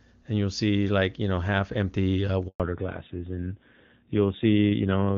And you'll see, like, you know, half empty uh, water glasses. And you'll see, you know,